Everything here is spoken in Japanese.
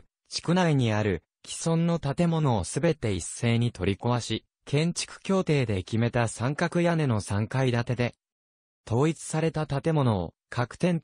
地区内にある既存の建物をすべて一斉に取り壊し、建築協定で決めた三角屋根の3階建てで統一された建物を各店